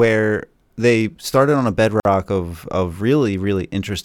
where they started on a bedrock of of really, really interesting